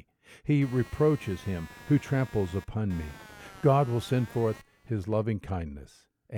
He reproaches him who tramples upon me. God will send forth his loving kindness